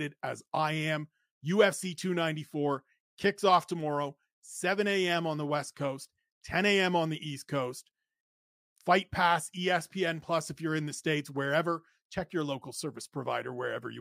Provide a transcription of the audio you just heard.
as I am. UFC 294 kicks off tomorrow, 7 a.m. on the West Coast, 10 a.m. on the East Coast. Fight Pass, ESPN Plus, if you're in the States, wherever. Check your local service provider wherever you